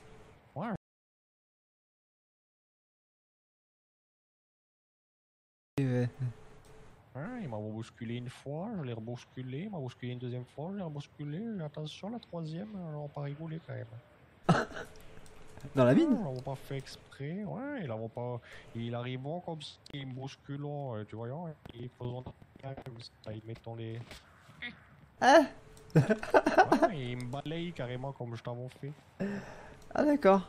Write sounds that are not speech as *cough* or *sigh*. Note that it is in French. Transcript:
Ouais, oui, oui. Ouais, hein, il m'a bousculé une fois, je l'ai rebousculé, il m'a bousculé une deuxième fois, je l'ai rebousculé, attention la troisième, hein, on pas rigolé quand même. *laughs* Dans la mine Ils l'avons pas fait exprès, ouais, ils l'avons pas. Il bon comme si me bousculant, tu vois, et faisant comme ça, ils mettant les. Ah ouais, il me balayent carrément comme je t'avais fait. *laughs* Ah d'accord.